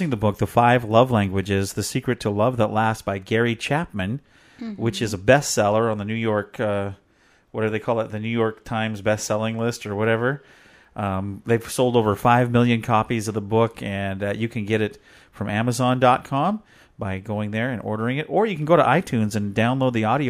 the book, The Five Love Languages The Secret to Love That Lasts by Gary Chapman, mm-hmm. which is a bestseller on the New York, uh, what do they call it? The New York Times bestselling list or whatever. Um, they've sold over 5 million copies of the book, and uh, you can get it from Amazon.com by going there and ordering it. Or you can go to iTunes and download the